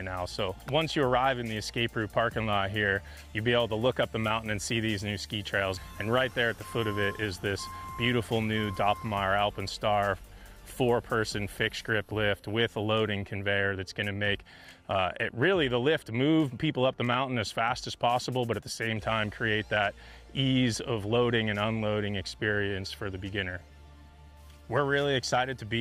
now. So once you arrive in the escape route parking lot here, you'll be able to look up the mountain and see these new ski trails. And right there at the foot of it is this beautiful new Doppelmayr Alpenstar four-person fixed grip lift with a loading conveyor that's going to make uh, it really the lift move people up the mountain as fast as possible, but at the same time create that ease of loading and unloading experience for the beginner. We're really excited to be